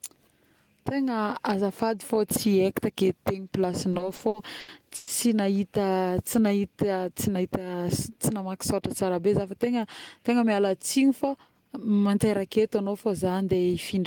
tegna azafady fô tsy haiky takety ty pilasignao fô tsy nahita, tsy nahita, tsy nahita tsy namaky sôratra tsara be za fa tegna fa tegna mialatsigny fô mantera aketo agnao fô za andeha ifindra